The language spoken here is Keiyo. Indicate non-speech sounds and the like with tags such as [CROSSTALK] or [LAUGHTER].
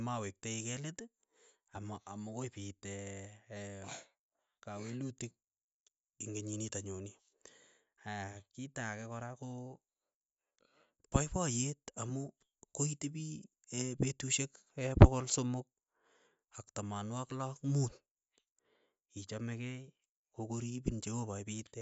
nimawektai kee leet, ama amokoipiit [HESITATION] ee kawelutik ing' kenyinitok nyoni, [HESITATION] kito ake ko paipayet amu koitepi [HESITATION] petushek pokol somok ak tamanwogik lo ak muut, ichamekei, kokoripin cheopa ipiit